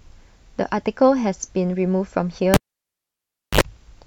the article has been removed from here